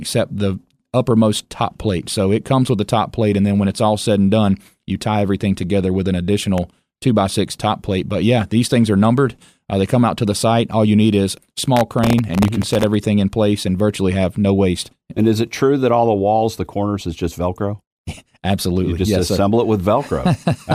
except the uppermost top plate. So it comes with the top plate, and then when it's all said and done, you tie everything together with an additional two by six top plate. But yeah, these things are numbered. Uh, they come out to the site. All you need is small crane, and you mm-hmm. can set everything in place and virtually have no waste. And is it true that all the walls, the corners, is just Velcro? Absolutely. You just yes, assemble it with Velcro. that